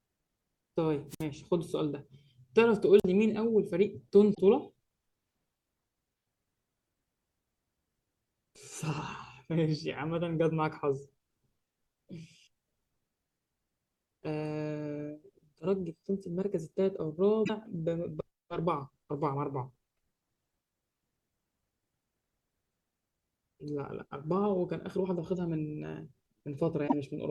طيب ماشي خد السؤال ده تعرف تقول لي مين اول فريق تونسي بالبطوله؟ صح ماشي عامة جت معاك حظ آه، الترجي كنت المركز الثالث او الرابع ب- باربعه اربعه مع اربعه لا لا اربعه وكان اخر واحده واخدها من من فتره مش من